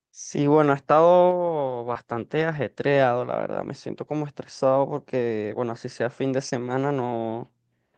Sí, bueno, ha estado bastante ajetreado, la verdad. Me siento como estresado porque, bueno, así sea fin de semana, no,